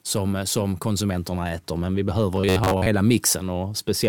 som, eh, som konsumenterna äter, men vi behöver ju ha hela mixen och speciellt